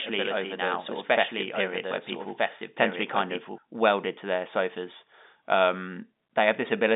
ability now, especially over the sort of festive period where people tend to be kind of welded to their sofas. Um, they have this ability